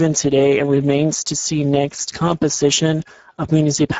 today and remains to see next composition of municipality